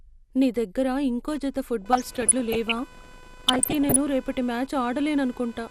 నీ దగ్గర ఇంకో జత ఫుట్బాల్ స్టడ్లు లేవా? అయితే నేను రేపటి మ్యాచ్ ఆడలేననుకుంటా.